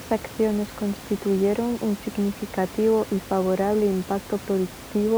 acciones constituyeron un significativo y favorable impacto productivo